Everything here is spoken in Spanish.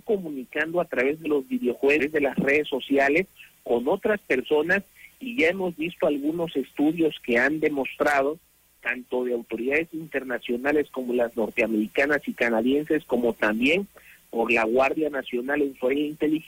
comunicando a través de los videojuegos, través de las redes sociales con otras personas y ya hemos visto algunos estudios que han demostrado, tanto de autoridades internacionales como las norteamericanas y canadienses, como también por la Guardia Nacional en su inteligencia,